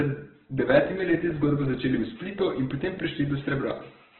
pred devetimi leti zgodbo začeli v Splitu in potem prišli do srebra.